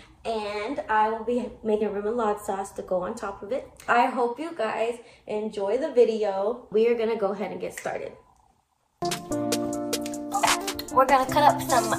And I will be making a remoulade sauce to go on top of it. I hope you guys enjoy the video. We are gonna go ahead and get started. Okay, we're gonna cut up some